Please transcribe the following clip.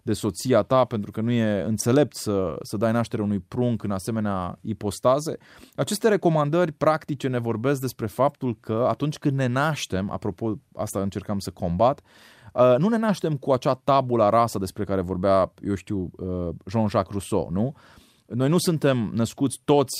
de soția ta pentru că nu e înțelept să, să dai naștere unui prunc în asemenea ipostaze. Aceste recomandări practice ne vorbesc despre faptul că atunci când ne naștem, apropo, asta încercam să combat, uh, nu ne naștem cu acea tabula rasă despre care vorbea, eu știu, uh, Jean-Jacques Rousseau, nu? Noi nu suntem născuți toți